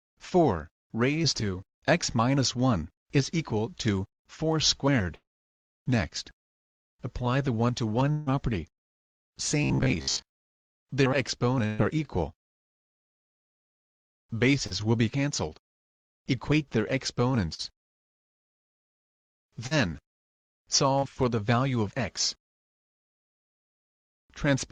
4 raised to x minus 1 is equal to 4 squared. Next, apply the one-to-one property. Same base. Their exponents are equal bases will be cancelled. Equate their exponents. Then, solve for the value of x. Transpose